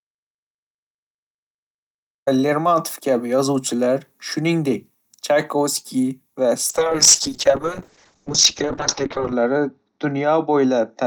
boy Lermontov kabi yozuvchilar, shuningdek, Tchaikovsky va Stravinsky kabi musiqa bastakorlari, dunyo bo'ylab